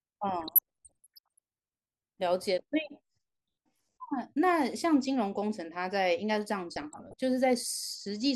哦，了解。所以那那像金融工程，它在应该是这样讲好了，就是在实际